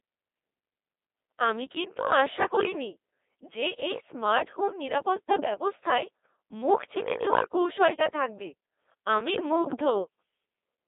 আমি কিন্তু আশা করিনি যে এই স্মার্ট হোম নিরাপত্তা ব্যবস্থায় মুখ চিনে নেওয়ার কৌশলটা থাকবে। আমি মুগ্ধ!